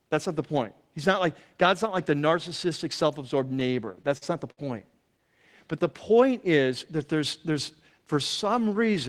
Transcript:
That's not the point. He's not like, God's not like the narcissistic, self absorbed neighbor. That's not the point. But the point is that there's, there's, for some reason,